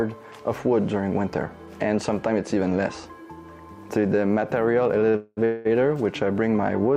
of wood during winter, and sometimes it's even less. To the material elevator, which I bring my wood